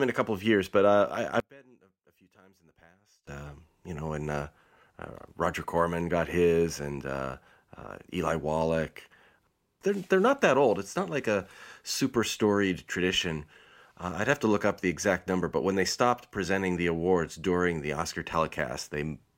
in a couple of years, but uh, I, have been a, a, few times in the past. Uh, you know, and uh, uh, Roger Corman got his, and uh, Eli Wallach. They're they're not that old. It's not like a super storied tradition. I'd have to look up the exact number, but when they stopped presenting the awards during the Oscar telecast, they